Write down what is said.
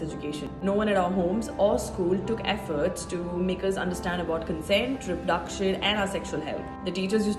education. No one at our homes or school took efforts to make us understand about consent, reproduction, and our sexual health. The teachers used